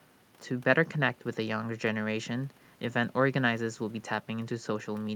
to better connect with the younger generation event organisers will be tapping into social